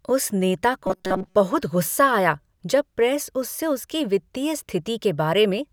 उस नेता को तब बहुत गुस्सा आया जब प्रेस उससे उसकी वित्तीय स्थिति के बारे में